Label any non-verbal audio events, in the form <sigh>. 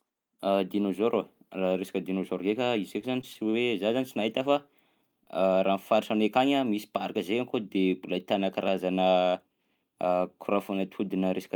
<noise> <hesitation> Dinôzôro raha resaka dinôzôro ndraika izy io zany sy hoe za zany sy nahita fa <hesitation> raha faritra anay akagny a misy parka zay akao de mbola ahitana karazana <hesitation> korafagn'atodinà resaka